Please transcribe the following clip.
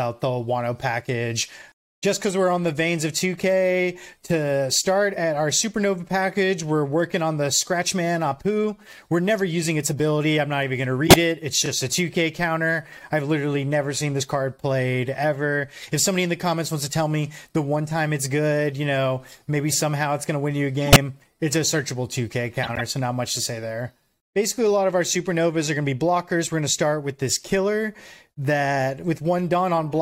out the Wano package. Just because we're on the veins of 2K, to start at our Supernova package, we're working on the Scratchman Apu. We're never using its ability. I'm not even going to read it. It's just a 2K counter. I've literally never seen this card played ever. If somebody in the comments wants to tell me the one time it's good, you know, maybe somehow it's going to win you a game, it's a searchable 2K counter, so not much to say there basically a lot of our supernovas are going to be blockers. We're going to start with this killer that with one Don on